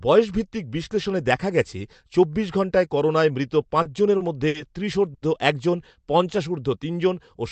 বয়সভিত্তিক বিশ্লেষণে দেখা গেছে, চব্বিশ ঘণ্টায় করোনায় মৃত পাঁচজনের মধ্যে ত্রিশোর্ধ্ব একজন, পঞ্চাশোর্ধ্ব তিনজন ও